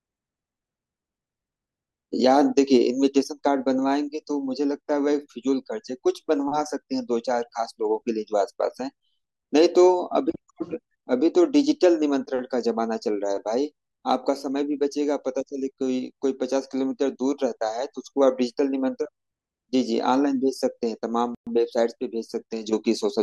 यार देखिए invitation card बनवाएंगे तो मुझे लगता है वह फिजूल खर्च है। कुछ बनवा सकते हैं दो चार खास लोगों के लिए जो आसपास हैं। नहीं तो अभी तो अभी तो डिजिटल निमंत्रण का जमाना चल रहा है भाई। आपका समय भी बचेगा पता चले कोई कोई पचास किलोमीटर दूर रहता है तो उसको आप डिजिटल निमंत्रण जी, जी, ऑनलाइन भेज सकते हैं, तमाम वेबसाइट्स पे भेज सकते हैं जो कि सोशल